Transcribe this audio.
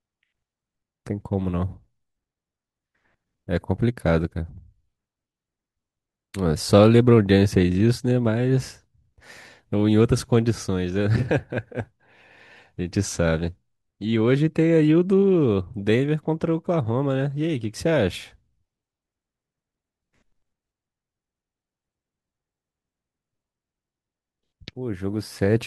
tem como não. É complicado, cara. Ué, Só o LeBron James fez isso, né? Mas ou em outras condições, né? A gente sabe. E hoje tem aí o do Denver contra o Oklahoma, né? E aí, o que que você acha? Pô, jogo 7,